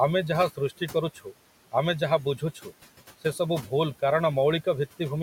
ଆମେ ଯାହା ସୃଷ୍ଟି କରୁଛୁ ଆମେ ଯାହା ବୁଝୁଛୁ ସେ ସବୁ ଭୁଲ୍ କାରଣ ମୋୖଳିକ ଭିତ୍ତିଭୂମି